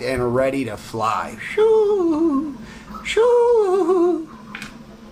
and ready to fly. Shoo, shoo.